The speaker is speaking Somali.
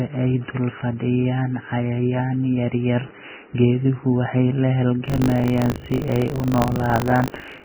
ay dul fadhiyaan cayayaan yar-yar. Geeduhu waxay la halgamayaan si ay u noolaadaan,